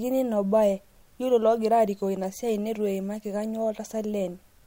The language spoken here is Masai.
ino bae, yiolo iloong'ira arikoo ina siai neitu eimaki kanyoo oltasat Leen..